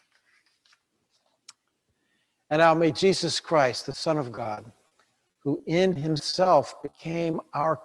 And now may Jesus Christ, the Son of God, who in himself became our